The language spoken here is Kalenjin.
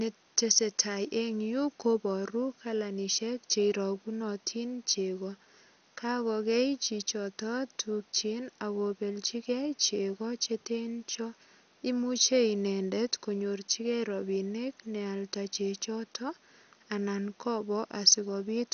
netesetai en yu koboru kalanisiek cheirogunotin chego kakogei chichoton tukjik ak kobeljigee chego chetenjon imuche inendet konyorjigee robinik nealda chechoto anan koboo asikobit